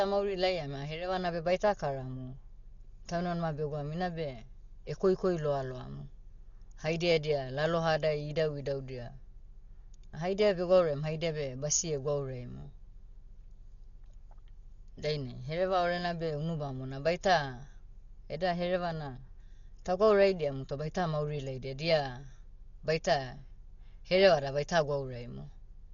mauri laiam ah herevana beh baita karamu, taunimanima begwaum inabe, koikoi loaloamu. Haidia edia lalohadai idauidaudia. Ah haidia begwauraiam haidia beh basie gwauraiamu. Dainai hereva orena beh unu bamona baita, eda hereva na, ta gwauraidiamu toh baita mauri laidia dia, baita, hereva da baita gwauraimu.